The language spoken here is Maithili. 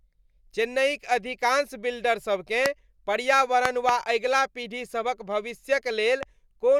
चेन्नइक अधिकांश बिल्डरसभकेँ पर्यावरण वा अगिला पीढ़ीसभक भविष्यक लेल